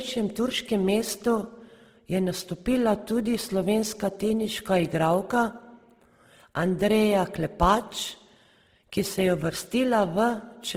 turškem mestu je nastopila tudi slovenska teniška igralka Andreja Klepač, ki se je uvrstila v